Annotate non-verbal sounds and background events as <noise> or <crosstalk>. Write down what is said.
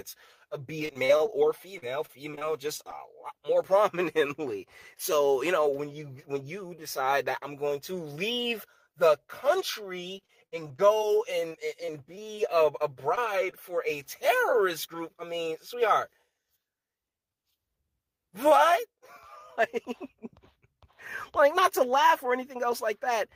uh, be it male or female. Female just a lot more <laughs> prominently. So you know, when you when you decide that I'm going to leave the country and go and and be a, a bride for a terrorist group. I mean, sweetheart, what? <laughs> like, not to laugh or anything else like that,